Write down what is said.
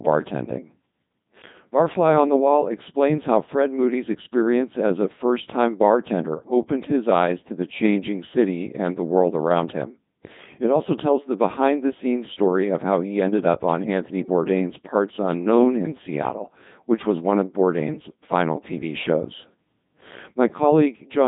Bartending. Barfly on the Wall explains how Fred Moody's experience as a first time bartender opened his eyes to the changing city and the world around him. It also tells the behind the scenes story of how he ended up on Anthony Bourdain's Parts Unknown in Seattle, which was one of Bourdain's final TV shows. My colleague John